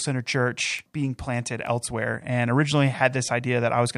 centered church being planted elsewhere. And originally had this idea that I was going